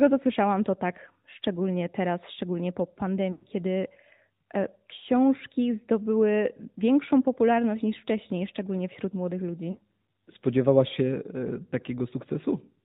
co słyszałam, to tak, szczególnie teraz, szczególnie po pandemii, kiedy e, książki zdobyły większą popularność niż wcześniej, szczególnie wśród młodych ludzi. Spodziewałaś się e, takiego sukcesu?